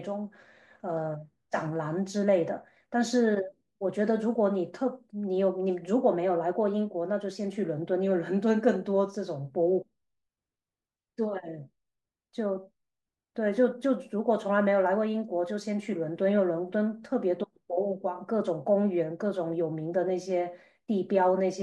种呃展览之类的。但是我觉得，如果你特你有你如果没有来过英国，那就先去伦敦，因为伦敦更多这种博物。对，就对，就就如果从来没有来过英国，就先去伦敦，因为伦敦特别多博物馆、各种公园、各种有名的那些地标，那